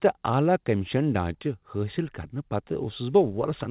تہٕ اعلی کمیشن ڈھانچہٕ حٲصل کرنہٕ پتہٕ اوسس بہٕ وۄلسنس